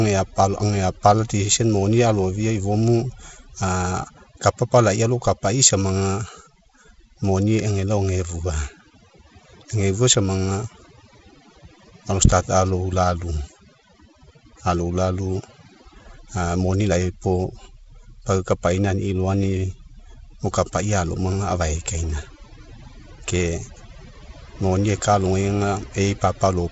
age apala moni alofia, ifomu a, kapa apalai alokapai samaga, moni alelao, agefua. Age fua samaga, alo aloulalu, aloulalu, moni lai puo, pau kapaina ani'i, mokapai alomaga, afaekaina. Ke moni eka alogai ga, ea ipapa